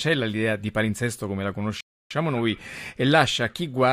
cancella l'idea di palinsesto come la conosciamo noi e lascia a chi guarda